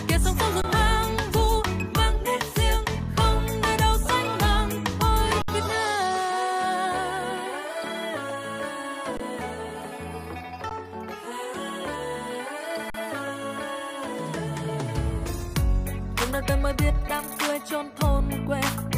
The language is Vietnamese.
nay ta mới biết đám cưới chôn thôn quê